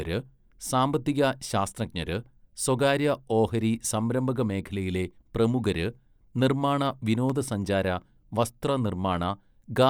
, സാമ്പത്തിക ശാസ്ത്രജ്ഞര്, സ്വകാര്യ ഓഹരി സംരംഭകമേഖലയിലെ പ്രമുഖര് നിർമ്മാണ വിനോദസഞ്ചാര, വസ്ത്ര നിർമ്മാണ,